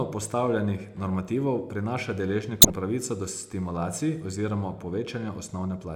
postavljenih normativov prinaša deležnikom pravico do stimulacij oziroma povečanja osnovne